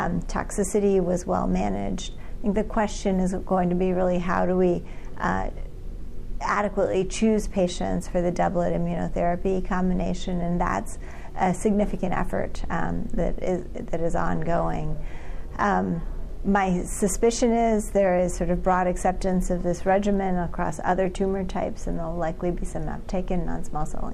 Um, toxicity was well managed. I think the question is going to be really how do we uh, adequately choose patients for the doublet immunotherapy combination, and that's a significant effort um, that, is, that is ongoing. Um, my suspicion is there is sort of broad acceptance of this regimen across other tumor types, and there'll likely be some uptake in non-small cell lung